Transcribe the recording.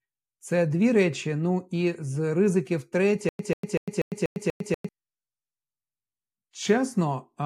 Це дві речі. Ну і з ризиків третя. Чесно,